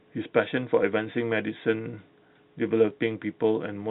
his passion for advancing medicine developing people and most